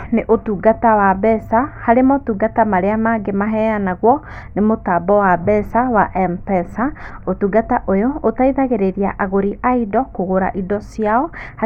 nĩ ũtungata wa mbeca harĩ motungata marĩa mangĩ maheyanagwo nĩ mũtambo wa mbeca wa Mpesa, ũtungata ũyũ ũteithagĩrĩria agũri a indo kũgũra indo ciao